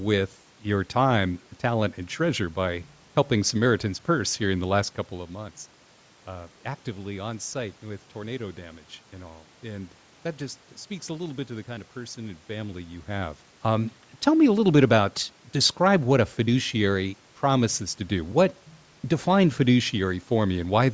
with your time, talent, and treasure by helping Samaritan's Purse here in the last couple of months, uh, actively on site with tornado damage and all. And that just speaks a little bit to the kind of person and family you have. Um, tell me a little bit about describe what a fiduciary promises to do. What define fiduciary for me, and why